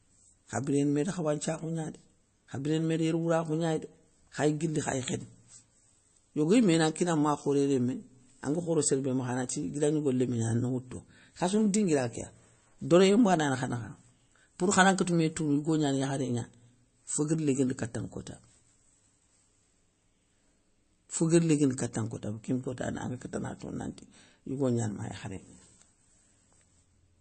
Kha biréne méda khawanthiakhou gnadé, kha biréné méda yérwourakhou gna dé, khay guili khay khéné, yogo yimé ina kina makhoré rémé, angue khoro sér bé makha, anati i guida gnigo lémé gnani ane woutouwa, khassoune dinguira kéya, doréyé mbana ni kha nakha. Pour hana nkati mé tounou, yigo gnani yakharé gnani, feugueudi léguinda katanŋa kota bé. Feugueudi léguindi katan kota bé kén nkota ani angue kata na tounou nati yigo gnani ma yakharé gnani.